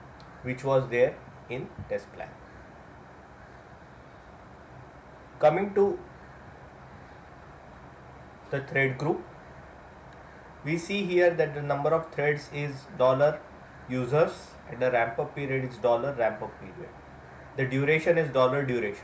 which was there in test plan. Coming to the thread group we see here that the number of threads is dollar users and the ramp up period is dollar ramp up period the duration is dollar duration